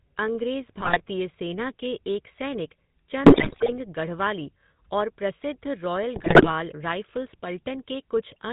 अंग्रेज़ भारतीय सेना के एक सैनिक चंद्र सिंह गढ़वाली और प्रसिद्ध रॉयल गढ़वाल राइफ़ल्स पलटन के कुछ